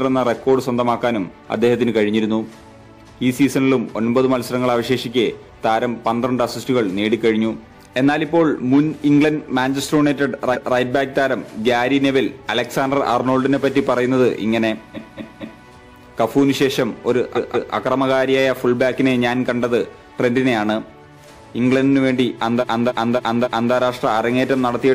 എന്ന റെക്കോർഡ് സ്വന്തമാക്കാനും അദ്ദേഹത്തിന് കഴിഞ്ഞിരുന്നു ഈ സീസണിലും ഒൻപത് മത്സരങ്ങൾ അവശേഷിക്കെ താരം പന്ത്രണ്ട് അസിസ്റ്റുകൾ നേടിക്കഴിഞ്ഞു എന്നാലിപ്പോൾ മുൻ England Manchester United right back താരം ഗ്യാരി നെവിൽ അലക്സാണ്ടർ അർണോൾഡിനെ പറ്റി പറയുന്നത് ഇങ്ങനെ കഫൂന് ശേഷം ഒരു അക്രമകാരിയായ ഫുൾ ബാക്കിനെ ഞാൻ കണ്ടത് ട്രെൻഡിനെയാണ് ഇംഗ്ലണ്ടിനു വേണ്ടി അന്താരാഷ്ട്ര അരങ്ങേറ്റം